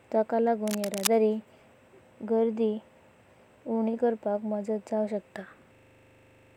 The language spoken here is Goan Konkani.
जका लगून येरदारिची गारादी ऊनी करपाक मजयता जावंक शकता।